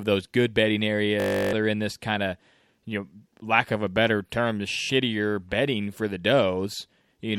of those good bedding areas. they're in this kind of, you know, lack of a better term, the shittier bedding for the does, you mm-hmm.